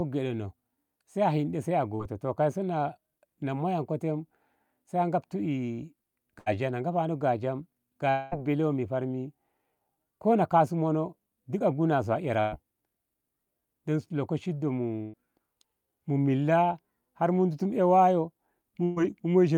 gyadon no sai a girba sai ago toh kaiso na moyanko te sai a ngamti gaja na ngahani gaja bele womyi farni kona kasu mono a guna su a era bu lokaci yo mu milla har ditu mu ye wayo mu moishe